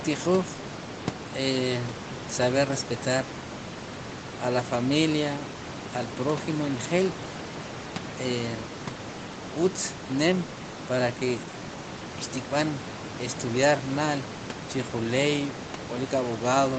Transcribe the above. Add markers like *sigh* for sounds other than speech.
tijuuj *hesitation* saber respetar a la familia al prójimo njel *hesitation* utz neem para ke xtikb'an estudiar na'l chi jun leey k'olik abogado